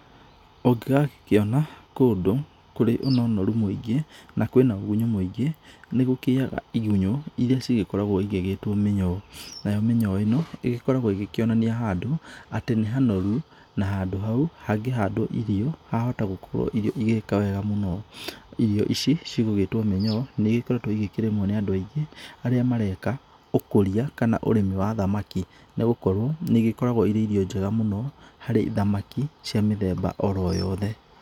Ũngĩgagĩkĩona kũndũ kũrĩ na ũnoru mũingĩ na kwĩna hunyũ mũingĩ, nĩ gũkĩgĩaga igunyũ irĩa cigĩkoragwo igĩgĩtwo mĩnyoo. Nayo mĩnyoo ĩno, ĩgĩkoragwo ĩgĩkĩonania handũ atĩ nĩ hanoru na handũ hau hangĩhandwo irio, hahota gũkorwo irio igĩka wega mũno. Irio ici gũgĩtwo mĩnyoo, nĩ igĩkoretwo igĩkĩrĩmwo nĩ andũ aingĩ, arĩa mareka ũkũria, kana ũrĩmi wa thamaki. Nĩ gũkorwo nĩ igĩkoragwo irĩ irio njega mũno harĩ thamaki cia mĩthemba oro yothe.